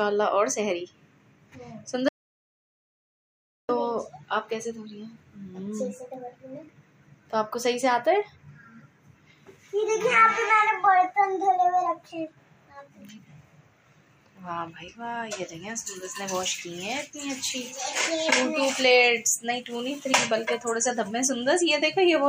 इनशाला और सहरी हाँ। सुंदर तो हाँ। आप कैसे धो रही हैं तो आपको सही से आता है ये देखिए यहाँ मैंने बर्तन धुले हुए रखे वाह भाई वाह ये देखिए सूरज ने वॉश की है इतनी अच्छी टू टू प्लेट्स नहीं टू नहीं थ्री बल्कि थोड़े से धब्बे सुंदर ये देखो ये